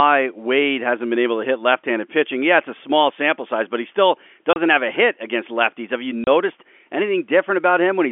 why Wade hasn't been able to hit left-handed pitching. Yeah, it's a small sample size, but he still doesn't have a hit against lefties. Have you noticed anything different about him when